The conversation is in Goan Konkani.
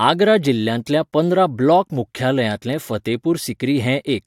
आगरा जिल्ल्यांतल्या पंदरा ब्लॉक मुख्यालयांतलें फतेहपूर सिक्री हें एक.